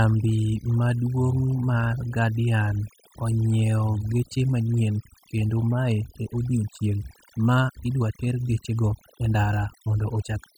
Kambi maduong' mar Guardian inyiewo geche manyien, kendo mae e odiechieng' ma idwa ter geche go e ndara mondo ochak